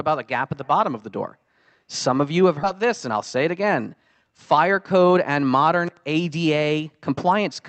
about a gap at the bottom of the door? Some of you have heard about this, and I'll say it again. Fire code and modern ADA compliance